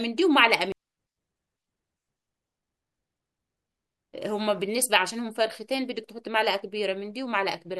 من دي ومعلقة من هما بالنسبة عشان هم فرختين بدك تحطي معلقة كبيرة من دي ومعلقة كبيرة